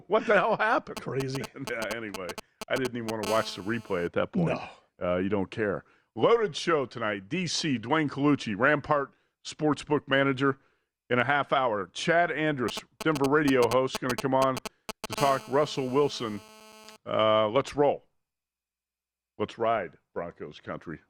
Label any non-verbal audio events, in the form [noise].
what the hell happened? Crazy. [laughs] yeah, anyway, I didn't even want to watch the replay at that point. No. Uh, you don't care. Loaded show tonight. DC, Dwayne Colucci, Rampart Sportsbook Manager in a half hour. Chad Andrus, Denver radio host, going to come on to talk Russell Wilson uh, let's roll. Let's ride, Broncos country.